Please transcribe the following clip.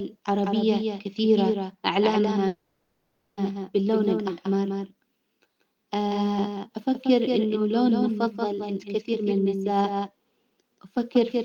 عربية كثيرة أعلامها منها باللون الأحمر أفكر إنه لون مفظل عند كثير من النساء، أفكر في